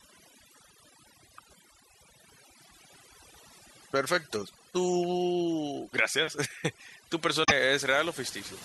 Perfecto. Tú, gracias. ¿Tu personaje es real o ficticio?